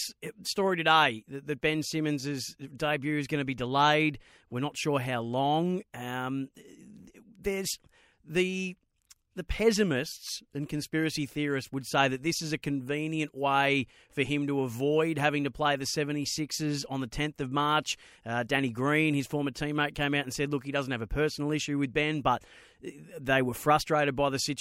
eh, story today that, that Ben Simmons' debut is going to be delayed. We're not sure how long. Um, eh, there's the the pessimists and conspiracy theorists would say that this is a convenient way for him to avoid having to play the 76ers on the 10th of March. Uh, Danny Green, his former teammate, came out and said, Look, he doesn't have a personal issue with Ben, but uh, they were frustrated by the